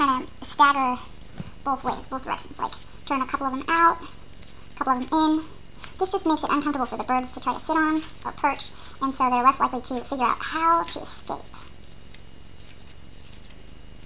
kind of stagger both ways, both directions, like turn a couple of them out, a couple of them in. This just makes it uncomfortable for the birds to try to sit on or perch, and so they're less likely to figure out how to escape.